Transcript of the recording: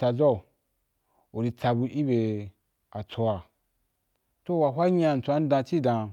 tsaʒa’u, uri tsabu’i be cio wa, to wa hwa nyina m chon m da cii dan,